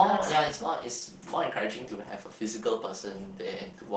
more ya it's more it's more encouraging to have a physical person there to walk